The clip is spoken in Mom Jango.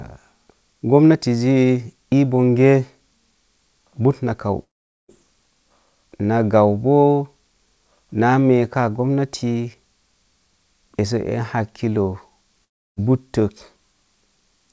gomnati ji ii bonge bot na gau na gom boo nə meeka gomnati essə en hakilo, boot tot,